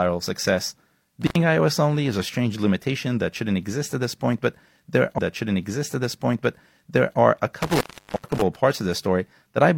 viral success. Being iOS only is a strange limitation that shouldn't exist at this point, but there are a couple parts of this story that I